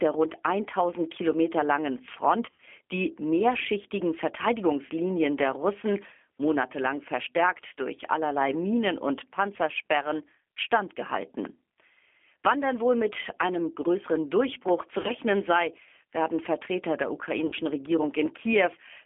der rund 1000 Kilometer langen Front die mehrschichtigen Verteidigungslinien der Russen, monatelang verstärkt durch allerlei Minen und Panzersperren, standgehalten. Wann denn wohl mit einem größeren Durchbruch zu rechnen sei, werden Vertreter der ukrainischen Regierung in Kiew